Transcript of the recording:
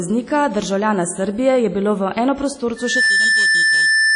voznika, državljana Srbije, je bilo v enoprostorcu še sedem potnikov.